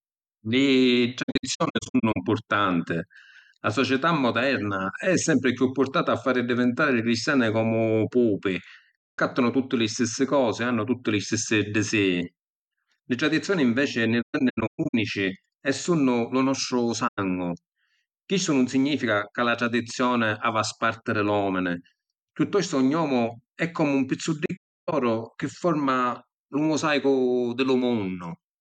Li tradizioni sunnu ‘mpurtanti. La società moderna è sempri chiù purtata a fari divintari li cristiani comu pupi chi accattanu tutti li stissi cosi e hannu tutti li stissi disìi. Li tradizioni inveci nni renninu unici e sunnu lu nostru sangu. Chistu nun significa ca la tradizioni havi a spartiri l’omini, chiùttostu ogni omu è comu un pizzuddicchiu d’oru chi forma lu musàicu di lu munnu.